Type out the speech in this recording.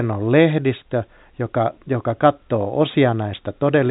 on lehdistö, joka, joka katsoo osia näistä